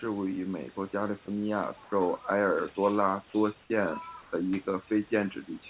位于美国加利福尼亚州埃尔多拉多县的一个非建制地